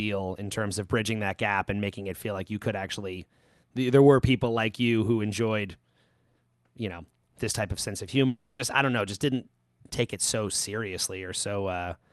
deal in terms of bridging that gap and making it feel like you could actually there were people like you who enjoyed you know this type of sense of humor just I don't know, just didn't take it so seriously or so uh